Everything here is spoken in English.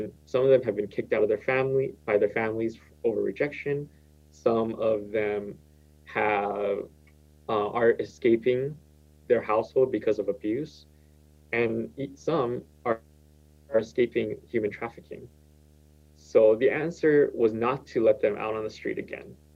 been some of them have been kicked out of their family by their families over rejection. Some of them have uh, are escaping their household because of abuse, and some are, are escaping human trafficking. So the answer was not to let them out on the street again